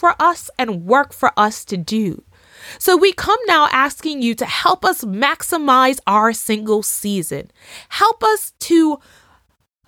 for us and work for us to do. So we come now asking you to help us maximize our single season. Help us to